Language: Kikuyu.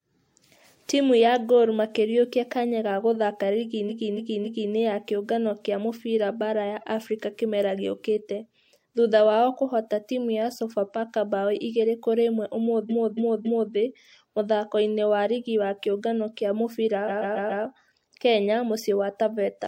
Timũ ya gor makĩriũkia kanya gagũthaka rigi-inĩ ya kĩũngano gĩa mũbira baara ya africa kĩmera gĩũkĩte thutha wao kũhota timũ ya sofapaka bao ĩgĩrĩ kũri ĩmwe ũmũthĩ mũthako-inĩ wa rigi ya kĩũngano gĩa mũbira kenya, mũcĩi wa taveta.